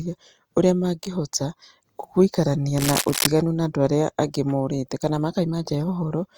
ũrĩa mangĩhota gũikarania na ũtiganu na andũ arĩa angĩ morĩte, kana makauma nja ya ũhoro